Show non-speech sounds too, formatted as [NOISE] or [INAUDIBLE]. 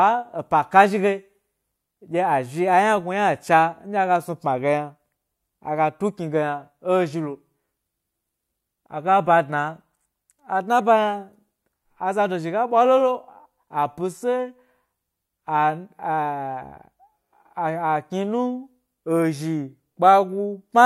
a epa ka zhige dye a zhi a yna gnuynacha ndye aga snu? Pma ge yna, aga tu kni ge yna e zhilo aga ba, dna, adua ba yna azado zhi ga bwalolo, a pise, [HESITATION] kninu ezhi kpagu